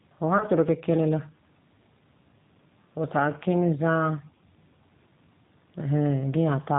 Fu san yeti fu dikɛ kinɛ la, fu ta'am kiŋɛ zaɛ ɛɛn hɛɛn gee nyaa